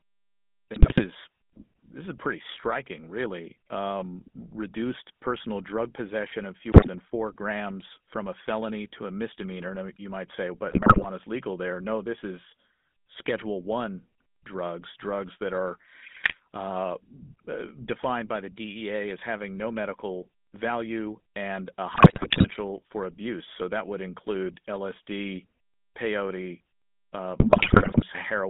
and this is this is pretty striking, really. Um, reduced personal drug possession of fewer than four grams from a felony to a misdemeanor. And you might say, but marijuana is legal there. No, this is Schedule One drugs, drugs that are uh, uh defined by the DEA as having no medical value and a high potential for abuse. So that would include LSD, peyote, uh, mushrooms, heroin,